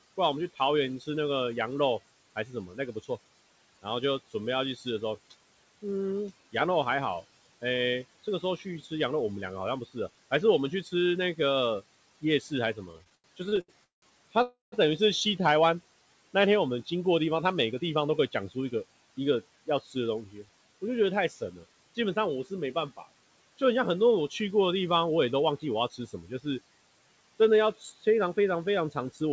不然我们去桃园吃那个羊肉还是什么？那个不错。然后就准备要去吃的时候，嗯，羊肉还好。哎，这个时候去吃羊肉，我们两个好像不是，还是我们去吃那个夜市还是什么？就是他等于是西台湾那天我们经过的地方，他每个地方都可以讲出一个一个要吃的东西，我就觉得太神了。基本上我是没办法就你像很多我去过的地方，我也都忘记我要吃什么，就是真的要非常非常非常常吃，我才有办法